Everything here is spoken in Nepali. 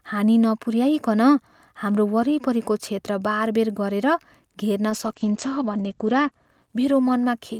हानि नपुऱ्याइकन हाम्रो वरिपरिको क्षेत्र बारबेर गरेर घेर्न सकिन्छ भन्ने कुरा मेरो मनमा